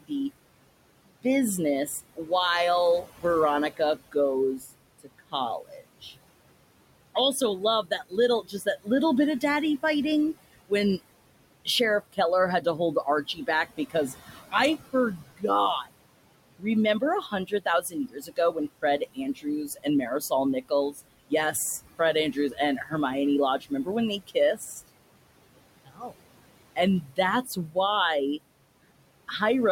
the business while Veronica goes to college. Also love that little just that little bit of daddy fighting when Sheriff Keller had to hold Archie back because I forgot Remember a hundred thousand years ago when Fred Andrews and Marisol Nichols, yes, Fred Andrews and Hermione Lodge, remember when they kissed? No. Oh. And that's why Hiram